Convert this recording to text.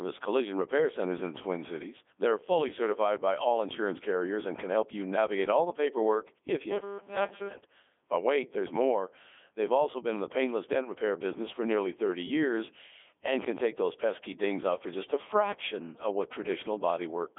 collision repair centers in the Twin Cities. They're fully certified by all insurance carriers and can help you navigate all the paperwork if you ever have an accident. But wait, there's more. They've also been in the paintless dent repair business for nearly 30 years and can take those pesky dings out for just a fraction of what traditional bodywork